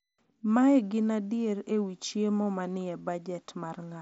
mae gin adier ewi chiemo ma ni e bajet mar